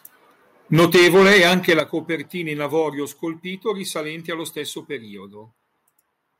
Notevole è anche la copertina in avorio scolpito risalente allo stesso periodo.